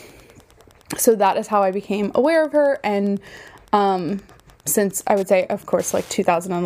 so that is how I became aware of her. And um, since I would say, of course, like 2011,